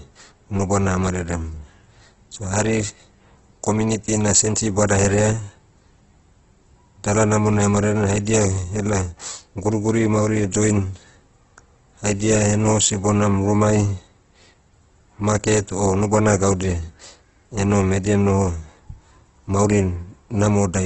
unubana ah marerem. So hari community na sensi badaherea, dala namona mare haidia ela, guriguri mauri join, haidia enoho sibonam rumai, maket o unubana gaudia, enom edia noho, mauri namo